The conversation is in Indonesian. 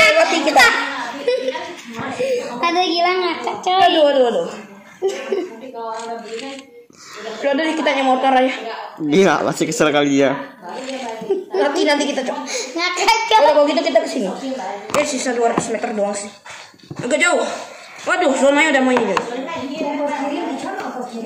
mati kita ada gila ngakak coy aduh aduh aduh Udah deh kita nyemotor aja Gila pasti kesel kali ya Nanti nanti kita coba kalau gitu kita kesini Ya eh, sisa 200 meter doang sih Agak jauh Waduh, zonanya udah mau ini.